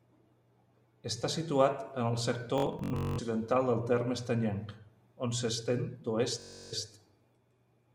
Està situat en el sector nord-occidental del terme estanyenc, on s'estén d'oest est.